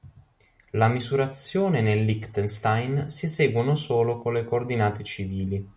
La misurazione nel Liechtenstein si eseguono solo con le "coordinate civili".